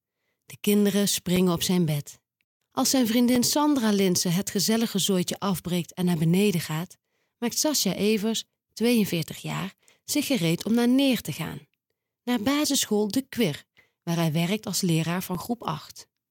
De kinderen springen op zijn bed. Als zijn vriendin Sandra Linsen het gezellige zooitje afbreekt en naar beneden gaat, maakt Sascha Evers, 42 jaar, zich gereed om naar neer te gaan. Naar basisschool De Quir, waar hij werkt als leraar van groep 8.